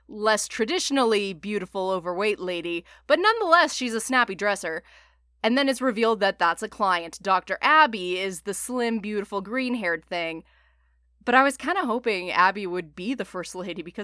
less traditionally beautiful overweight lady, but nonetheless, she's a snappy dresser. And then it's revealed that that's a client. Dr. Abby is the slim, beautiful, green haired thing. But I was kind of hoping Abby would be the first lady because